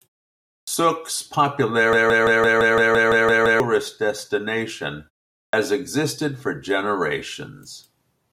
Sooke's popularity tourist destination has existed for generations.